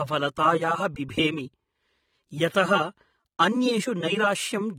असफलतायाः बिभेमि, यतः अन्येषु नैराश्यं